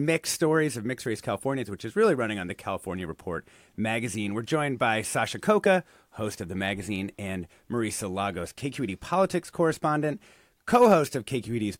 Mixed Stories of Mixed Race Californians, which is really running on the California Report magazine. We're joined by Sasha Khokha, host of the magazine, and Marisa Lagos, KQED politics correspondent co host of KQED's